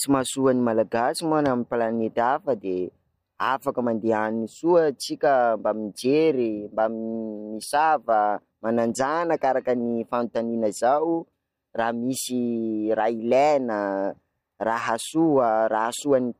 mahasoa ny Malagasy moa any amin'ny planety hafa de afaka mandeha any soa antsika mba mijery, mba m- misava, mananjanaka araka ny fanontaniana zao, raha misy raha ilaina, raha hasoa ny